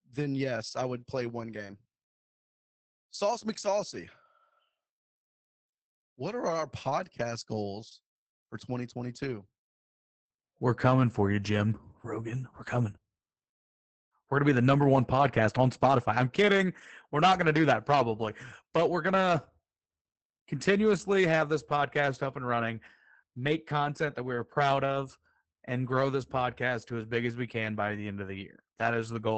then yes, I would play one game. Sauce McSaucey, what are our podcast goals for 2022? We're coming for you, Jim Rogan. We're coming. We're going to be the number one podcast on Spotify. I'm kidding. We're not going to do that probably, but we're going to continuously have this podcast up and running, make content that we're proud of and grow this podcast to as big as we can by the end of the year. That is the goal.